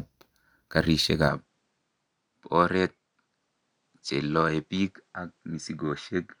karisiek kab oret cheale bik ak misikisiek